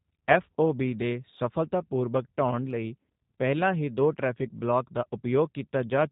FOB ਦੇ ਸਲਫਤਾਪੂਰਬਕ ਢਹਾਉਣ ਲਈ ਪਹਿਲਾਂ ਹੀ ਦੋ ਟਰੈਫਿਕ ਬਲਾਕ ਦਾ ਉਪਯੋਗ ਕੀਤਾ ਜਾ